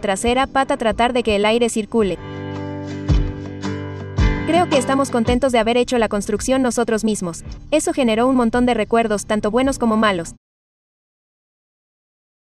trasera para tratar de que el aire circule. Creo que estamos contentos de haber hecho la construcción nosotros mismos. Eso generó un montón de recuerdos, tanto buenos como malos. Lágrimas, alegría, todo lo anterior,